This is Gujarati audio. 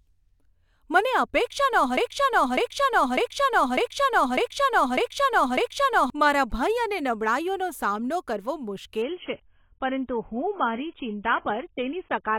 મને અપેક્ષા નહોતી મારા ભય અને નબળાઈઓનો સામનો કરવો મુશ્કેલ છે, પરંતુ હું મારી ચિંતા પર તેની